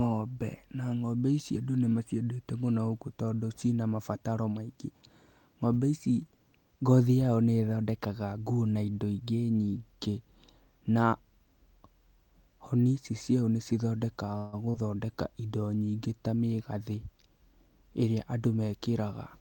ng'ombe na ng'ombe ici andu nĩmaciendete mũno gũkũ to cina mabataro maingĩ ng'ombe ici ngothi yacio nĩyo ĩthondekaga nguo nyĩngĩ na hĩa icio cĩho nĩcio cithondekaga indo nyingĩ ta mĩgathe ĩrĩa andũ mekĩraga.